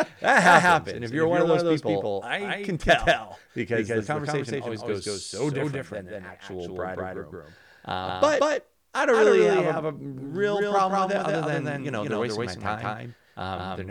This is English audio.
that happens. And if you're one of those people, I can tell because the conversation always goes so different than an actual bride or groom. Uh, but I don't really have a real problem with it other than, you know, they're wasting my time. Um,